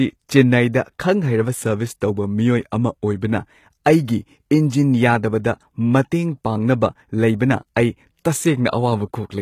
ꯆꯦꯟꯅꯥꯏꯗ ꯈꯪ-ꯍꯩꯔꯕ ꯁꯔꯚꯤꯁ ꯇꯧꯕ ꯃꯤꯑꯣꯏ ꯑꯃ ꯑꯣꯏꯕꯅ ꯑꯩꯒꯤ ꯏꯟꯖꯤꯟ ꯌꯥꯗꯕꯗ ꯃꯇꯦꯡ ꯄꯥꯡꯅꯕ ꯂꯩꯕꯅ ꯑꯩ ꯇꯁꯦꯡꯅ ꯑꯋꯥꯕ ꯀꯣꯛꯂꯦ